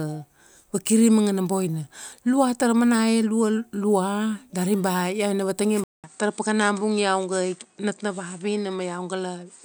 vakir i mangana boina. Lua tara man e lualua, dari ba, iau na vatangia dari ba tara pakana bung iau ga natna vavina man iau ga la